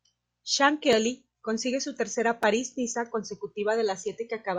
Sean Kelly consigue su tercera París-Niza consecutiva de las siete que acabaría